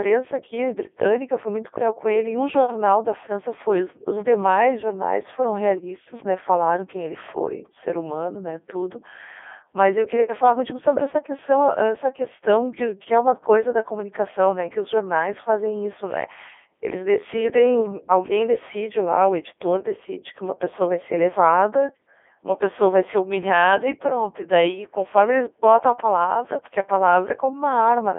imprensa aqui britânica foi muito cruel com ele. E um jornal da França foi. Os, os demais jornais foram realistas, né? Falaram quem ele foi, o ser humano, né? Tudo. Mas eu queria falar contigo sobre essa questão, essa questão que, que é uma coisa da comunicação, né? Que os jornais fazem isso, né? Eles decidem, alguém decide lá, o editor decide que uma pessoa vai ser elevada. Uma pessoa vai ser humilhada e pronto. E daí, conforme eles botam a palavra, porque a palavra é como uma arma,